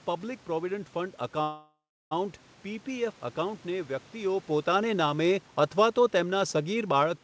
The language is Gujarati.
public provident fund account PPF એકાઉન્ટને વ્યકિતઓ પોતાને નામે અથવા તો તેમના સગીર બાળકને નામે ખોલાવી